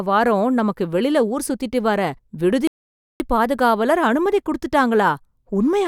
வாரம் நமக்கு வெளில ஊர் சுத்திட்டு வர விடுதி பாதுகாவலர் அனுமதி கொடுத்துட்டாங்களா, உண்மையாவா??